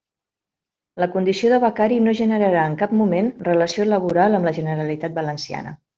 La condició de becari no generarà en cap moment relació laboral amb la Generalitat Valenciana.